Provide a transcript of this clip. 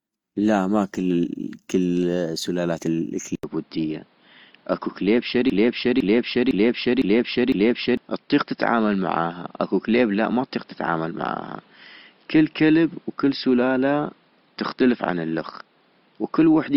لا ما كل ال كل سلالات الكليب ودية - اكو كليب شرسة اطيق تتعامل معاها، اكو كليب لأ ما اطيق تتعامل معناها ، كل كلب وكل سلالة تختلف عن الله وكل وحدي